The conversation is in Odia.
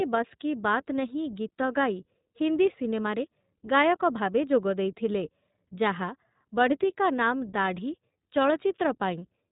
ବସ୍‌ କି ବାତ୍ ନହିଁ' ଗୀତ ଗାଇ ହିନ୍ଦୀ ସିନେମାରେ ଗାୟକ ଭାବେ ଯୋଗଦେଇଥିଲେ, ଯାହା 'ବଢ୍‌ତୀ କା ନାମ୍‌ ଦାଢ଼ି' ଚଳଚ୍ଚିତ୍ର ପାଇଁ